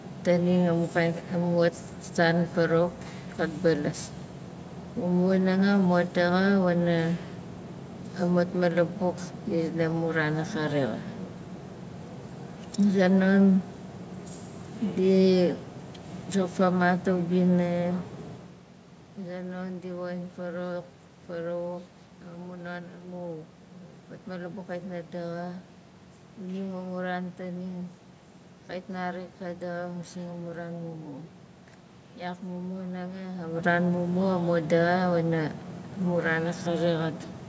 taning amu kain amu wat s- san farawauk kat balas mumua nanga mo daxa wana a matmalabuk ina mu ran akari xa a zonon di zofamat a ubina, a zonon di woxin farawauk farawauk, amu non amu matmalabuk kait na daxa xuning ma mun ran taning kait nari ka daxa masing amu ran mumua yak mumua hanga amu ran mumua mo daxa wana amu ran akari x- at